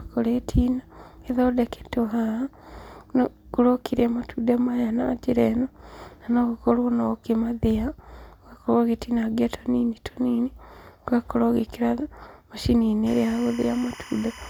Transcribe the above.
cokorĩti-nĩ, ĩno ĩthondeketwo haha. No ũkorwo ũkĩrĩa matunda maya na njĩra ĩno na noũkorwo ũkĩmathĩa,, ũgakorwo ũgĩtinangia tũnini tũnini, ũgakorwo ũgĩkĩra macini-nĩ ĩrĩa ya gũthĩa matunda.